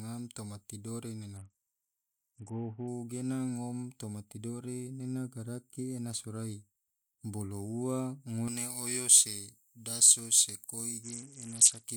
ngam toma tidore nena, gohu gena ngom toma tidore nena garaki ena sorai bolo ua ngone oyo daso se koi ge ena saki